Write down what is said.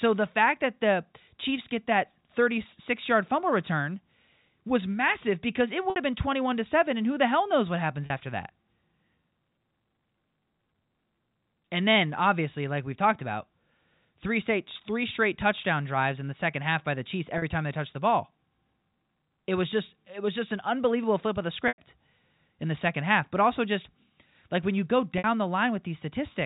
So the fact that the Chiefs get that 36 yard fumble return was massive because it would have been 21 to 7 and who the hell knows what happens after that. And then obviously like we've talked about three state three straight touchdown drives in the second half by the Chiefs every time they touched the ball. It was just it was just an unbelievable flip of the script in the second half, but also just like when you go down the line with these statistics,